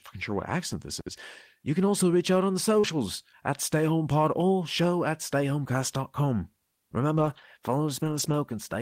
fucking sure what accent this is. You can also reach out on the socials at StayHomePod or show at stayhomecast.com. Remember, follow the smell of smoke and stay